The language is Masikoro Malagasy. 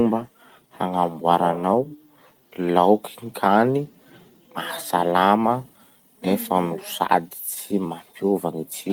hagnamboaranao laoky hany mahasalama nefa no sady tsy mampiova gny